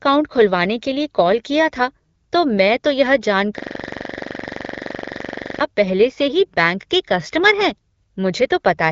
account खुलवाने के लिए कॉल किया था, तो मैं तो यह जानकर आप पहले से ही बैंक के कस्टमर हैं, मुझे तो पता